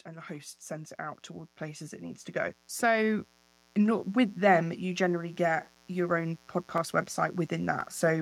and the host sends it out to all the places it needs to go. So not with them, you generally get your own podcast website within that. So